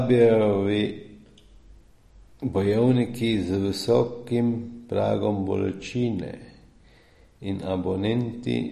Fabijevi bojevniki z visokim pragom bolečine in abonenti